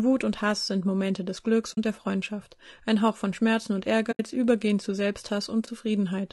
Wut und Hass sind Momente des Glücks und der Freundschaft, ein Hauch von Schmerzen und Ehrgeiz übergehend zu Selbsthass und Zufriedenheit.